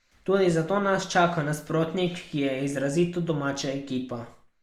Tudi zato nas čaka nasprotnik, ki je izrazito domača ekipa.